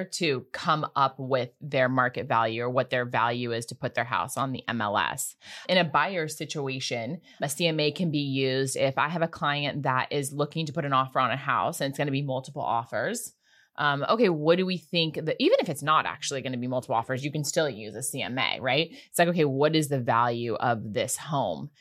to come up with their market value or what their value is to put their house on the MLS. In a buyer situation, a CMA can be used if I have a client that is looking to put an offer on a house and it's going to be multiple offers um, okay, what do we think that even if it's not actually going to be multiple offers, you can still use a CMA, right? It's like, okay, what is the value of this home?